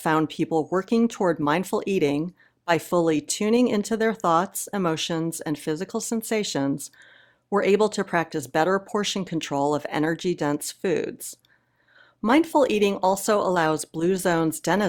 found people working toward mindful eating by fully tuning into their thoughts, emotions, and physical sensations were able to practice better portion control of energy dense foods. Mindful eating also allows Blue Zone's